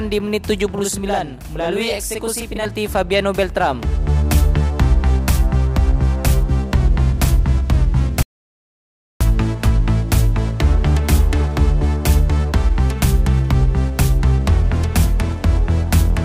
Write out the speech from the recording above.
di menit 79 melalui eksekusi penalti Fabiano Beltram.